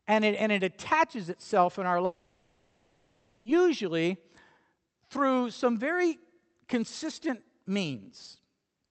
and it, and it attaches itself in our usually through some very consistent means.